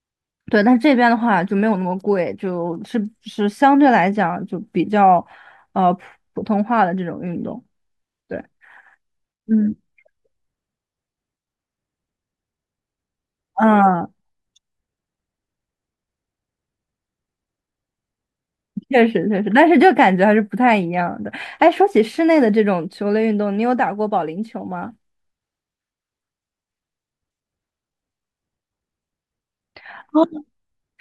对，但这边的话就没有那么贵，就是是相对来讲就比较，呃，普普通话的这种运动。对，嗯，嗯，确实确实，但是就感觉还是不太一样的。哎，说起室内的这种球类运动，你有打过保龄球吗？哦